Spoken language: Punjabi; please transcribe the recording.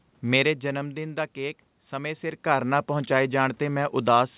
ਮੇਰੇ ਜਨਮਦਿਨ ਦਾ ਕੇਕ ਸਮੇਂ ਸਿਰ ਘਰ ਨਾ ਪਹੁੰਚਾਏ ਜਾਣ 'ਤੇ ਮੈਂ ਉਦਾਸ